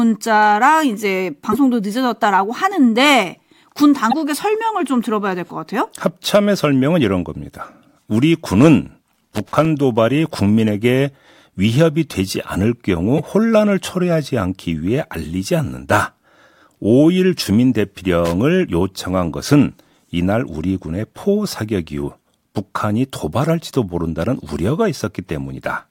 문자랑 이제 방송도 늦어졌다라고 하는데 군 당국의 설명을 좀 들어봐야 될 것 같아요. 합참의 설명은 이런 겁니다. 우리 군은 북한 도발이 국민에게 위협이 되지 않을 경우 혼란을 초래하지 않기 위해 알리지 않는다. 5일 주민 대피령을 요청한 것은 이날 우리 군의 포 사격 이후 북한이 도발할지도 모른다는 우려가 있었기 때문이다.